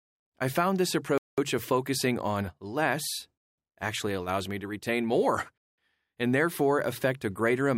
I found this approach of focusing on less actually allows me to retain more and therefore affect a greater